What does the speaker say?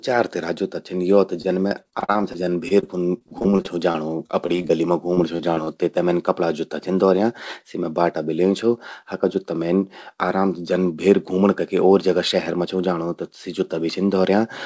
चार तिरा जुत्ता छिन। यो त जन मैं आराम से जन भेर फुन घूमण छूं जाणूं, अपणी गलि मां घूमण छूं जाणूं त तेते मैन कपड़ा जुत्ता छिन धौर्यां। सी मैं बाटा बे ल्ययूं छो। हका जुत्ता मैन आराम जन भेर घूमण कखि ओर जगा शहर मां छूं जाणूं त सि जुत्ता भी छिन धौर्यां।